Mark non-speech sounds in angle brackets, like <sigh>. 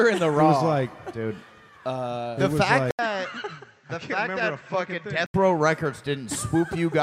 in the raw. It was like, dude. Uh, the fact like, that <laughs> the fact that fucking, fucking Death Row Records didn't swoop you